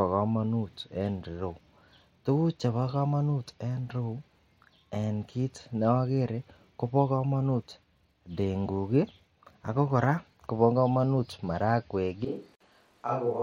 komonut en irou, tukuk chebo komonut en ireyuu en kit neokere Kobo komonut ndenguk kii , ako Koraa Kobo komonut marawek kii akobo